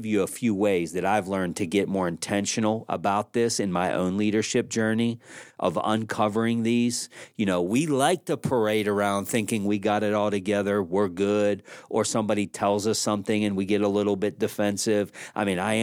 you a few ways that I've learned to get more intentional about this in my own leadership journey of uncovering these. You know, we like to parade around thinking we got it all together, we're good, or somebody tells us something and we get a little bit defensive. I mean, I am